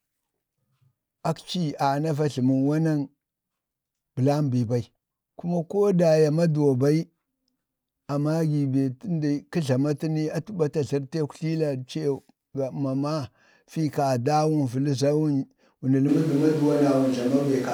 a kci va na vajlaŋ wana blambii bai. kuma amagi bee əndee ka jlamata ni, ata ɓa ata jlərteek akjiliifa mama fii kada wun vala za wunnəl mədu maduwa na nun jlama bee